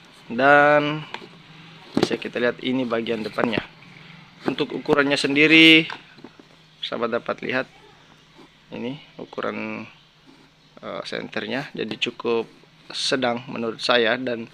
dan bisa kita lihat ini bagian depannya untuk ukurannya sendiri sahabat dapat lihat ini ukuran uh, senternya jadi cukup sedang menurut saya dan